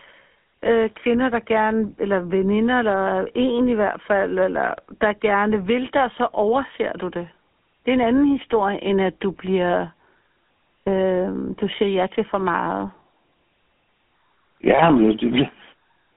øh, kvinder, der gerne, eller veninder, eller en i hvert fald, eller der gerne vil dig, så overser du det. Det er en anden historie, end at du bliver, øh, du siger ja til for meget. Ja, men det,